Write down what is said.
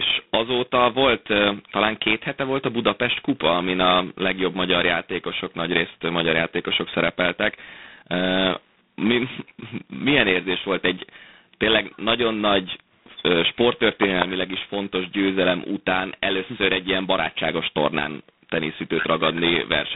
azóta volt, talán két hete volt a Budapest kupa, amin a legjobb magyar játékosok, nagy részt magyar játékosok szerepeltek. Mi, milyen érzés volt egy tényleg nagyon nagy sporttörténelmileg is fontos győzelem után először egy ilyen barátságos tornán teniszütőt ragadni